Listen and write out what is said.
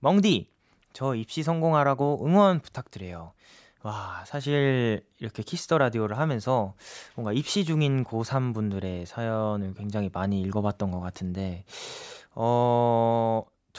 멍디! 저 입시 성공하라고 응원 부탁드려요. 와, 사실 이렇게 키스터 라디오를 하면서 뭔가 입시 중인 고3 분들의 사연을 굉장히 많이 읽어봤던 것 같은데, 어,